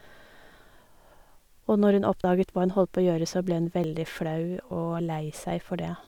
Og når hun oppdaget hva hun holdt på å gjøre, så ble hun veldig flau og lei seg for det.